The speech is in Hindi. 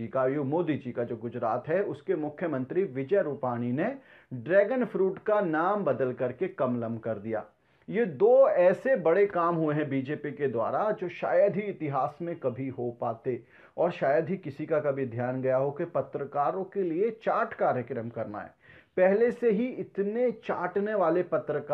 जी का यो मोदी जी का जो गुजरात है उसके मुख्यमंत्री विजय रूपाणी ने ड्रैगन फ्रूट का नाम बदल करके कमलम कर दिया ये दो ऐसे बड़े काम हुए हैं बीजेपी के द्वारा जो शायद ही इतिहास में कभी हो पाते और शायद ही किसी का कभी ध्यान गया हो कि पत्रकारों के लिए चाट कार्यक्रम करना है पहले से ही इतने चाटने वाले पत्रकार